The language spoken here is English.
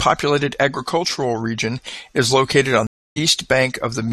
populated agricultural region is located on east bank of the